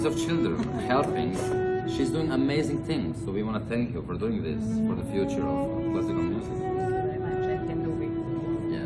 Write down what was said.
of children, helping. She's doing amazing things. So we wanna thank you for doing this for the future of, classical music.